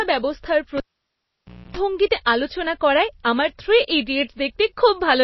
শিক্ষাব্যবস্থার ভঙ্গিতে আলোচনা করায় আমার 'থ্রি ইডিয়টস" দেখতে খুব ভাল